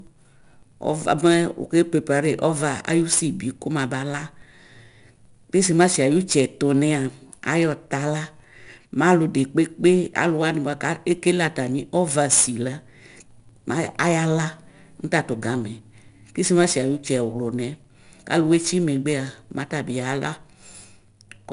ova mɛ urke prepare ova ayʋsi bi kʋmaba la krisimasi ayʋtsi ɛtʋmɛa ayʋɔtala malʋ dekpekpe alʋwani bʋakʋ ekele atami ɔvasila mɛ ayala nʋ tatʋ gamɛ krisimasi ayutsi ɛwlʋ niɛ kalʋ wa etsi megbea matabi yala